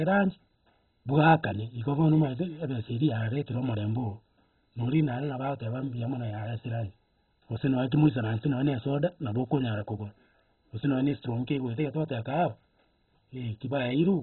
lunch, bwakane, igo bono omaete, ebese eria yaretire omorembe oo. Na oria na ere nabo agoteba mbuya mono yaaye ase elunchi. Gose noe kimoisaransete nonya na esoda, nabo okonyara kogora, gose nonye estrong'i kegoeta iga togoteba kae abwo eh kibaiirwe,